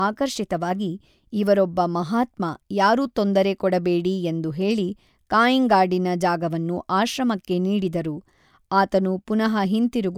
ಆಕರ್ಷಿತವಾಗಿ ಇವರೊಬ್ಬ ಮಹಾತ್ಮ ಯಾರು ತೊಂದರೆ ಕೊಡಬೇಡಿ ಎಂದು ಹೇಳಿ ಕಾಂಇಂಗಾಡಿನ ಜಾಗವನ್ನು ಆಶ್ರಮಕ್ಕೆ ನೀಡಿದರು ಆತನು ಪುನಃ ಹಿಂತಿರುಗುವಾಗ